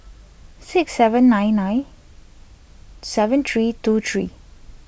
six seven nine nine seven three two three